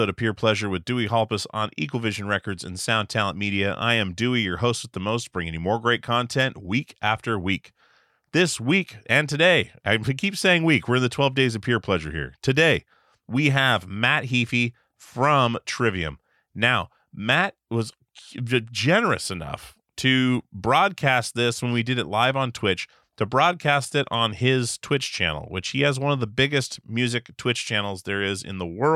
of Peer Pleasure with Dewey Halpus on Equal Vision Records and Sound Talent Media. I am Dewey, your host with the most, bringing you more great content week after week. This week and today, I keep saying week, we're in the 12 days of Peer Pleasure here. Today, we have Matt Heafy from Trivium. Now, Matt was generous enough to broadcast this when we did it live on Twitch to broadcast it on his Twitch channel, which he has one of the biggest music Twitch channels there is in the world.